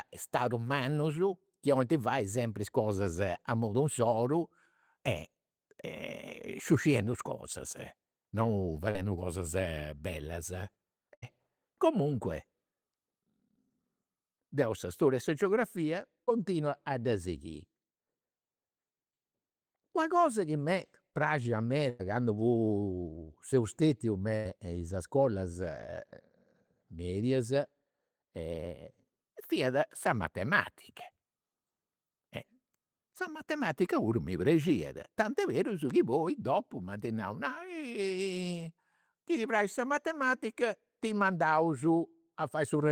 stadus mannus chi 'olint fai sempri is cosas a modu insoru, sciusciendu is cosas, non fadendu cosas bellas. Comunque deu sa storia e sa geografia continuo a dda sighiri. Una cosa chi m'est praxia meda candu fu seu stetiu me is iscolas medias, fiat sa matematica. Sa matematica puru mi praxiat, tant'e berus chi poi dopu m'ant nau, chi ti praxit sa matematica ti mandaus a fai su